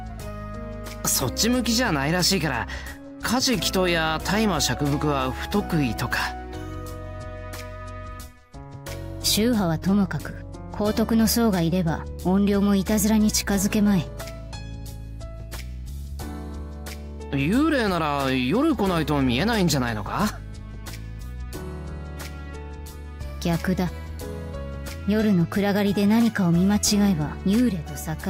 そっち向きじゃないらしいから家事祈祷や大麻釈服は不得意とか宗派はともかく高徳の僧がいれば怨霊もいたずらに近づけまい幽霊なら夜来ないと見えないんじゃないのか逆だ夜の暗がりで何かを見間違えば幽霊と錯